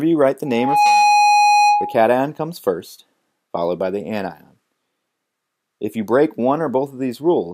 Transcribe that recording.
you write the name or formula, the cation comes first, followed by the anion. If you break one or both of these rules,